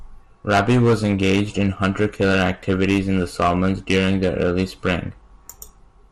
"Raby" was engaged in hunter-killer activities in the Solomons during the early spring.